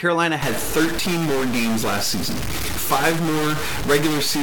Carolina had 13 more games last season, five more regular season